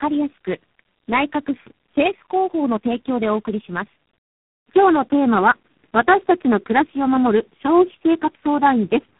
かりやすく内閣府政府広報の提供でお送りします今日のテーマは私たちの暮らしを守る消費生活相談員です